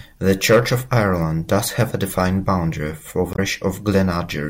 The Church of Ireland does have a defined boundary for Parish of Glenageary.